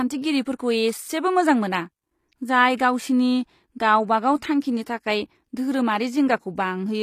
राजखान्थिगिरिफोरखौ एसेबो मोजां मोना, जाय गावसिनि गाव बागाव थांखिनि थाखाय धोरोमारि जिंगाखौ बांहोयो!